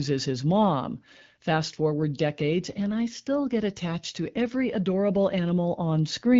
loses his mom. Fast forward decades, and I still get attached to every adorable animal on